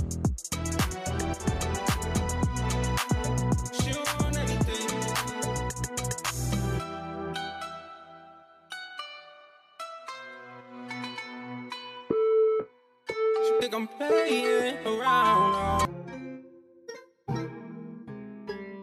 I'm playing around.